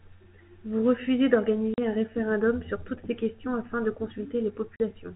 Vous refusez d’organiser un référendum sur toutes ces questions afin de consulter les populations.